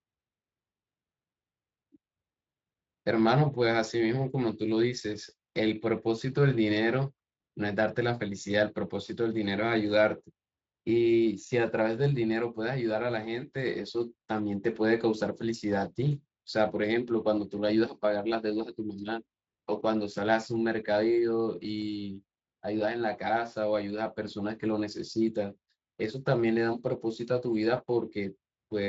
Hermano, pues así mismo como tú lo dices, el propósito del dinero no es darte la felicidad, el propósito del dinero es ayudarte. Y si a través del dinero puedes ayudar a la gente, eso también te puede causar felicidad a ti. O sea, por ejemplo, cuando tú le ayudas a pagar las deudas de tu mamá, o cuando sales a un mercadillo y ayudas en la casa o ayudas a personas que lo necesitan, eso también le da un propósito a tu vida porque,